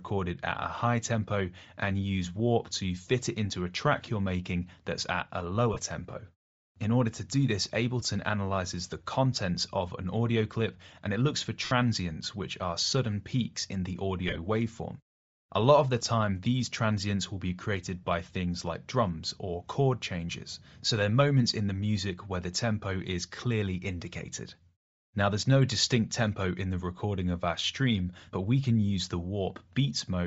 recorded at a high tempo and use warp to fit it into a track you're making that's at a lower tempo. In order to do this, Ableton analyzes the contents of an audio clip and it looks for transients, which are sudden peaks in the audio waveform. A lot of the time, these transients will be created by things like drums or chord changes, so they're moments in the music where the tempo is clearly indicated. Now there's no distinct tempo in the recording of our stream, but we can use the warp beats mode